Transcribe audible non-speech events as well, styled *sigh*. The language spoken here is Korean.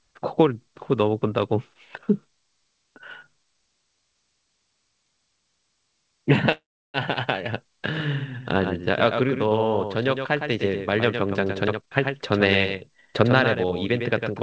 코골, 코 너무 꾼다고. *laughs* 아, 진짜. 아, 그리고 너 전역할 때 이제 말년병장 전역할 전에, 전날에 뭐 이벤트 같은 거 없었어?